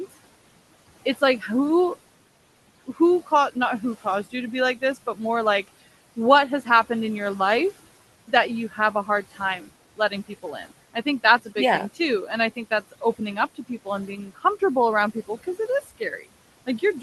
It's like who who caught not who caused you to be like this, but more like what has happened in your life that you have a hard time letting people in. I think that's a big yeah. thing too. And I think that's opening up to people and being comfortable around people because it is scary. Like you're